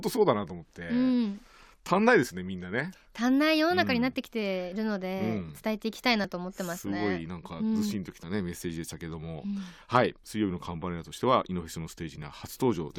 当そうだなと思って、うん、足んないですねみんなね足んない世の中になってきてるので、うん、伝えていきたいなと思ってますねすごいなんかずしんときたね、うん、メッセージでしたけども、うん、はい水曜日のカンパネラとしてはイノフェスのステージには初登場で